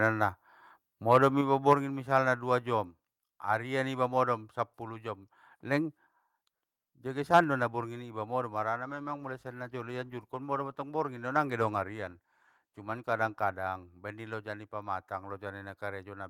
sebenarna, modom iba borngin misalna dua jom arian iba modom sappulu jom leng, degesan diba na borngini modom, harana memang mule sian najolo ianjurkon modom antong borngindo, nangge dong arian. Cuman kadang kadang, baen niloja di pamatang loja ni karejo